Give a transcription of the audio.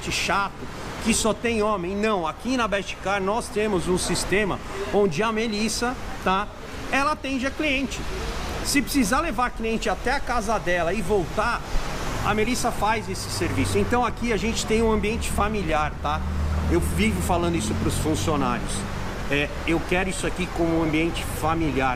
chato que só tem homem. Não, aqui na Best Car nós temos um sistema onde a Melissa, tá? Ela atende a cliente. Se precisar levar a cliente até a casa dela e voltar, a Melissa faz esse serviço. Então aqui a gente tem um ambiente familiar, tá? Eu vivo falando isso para os funcionários. É, eu quero isso aqui como um ambiente familiar.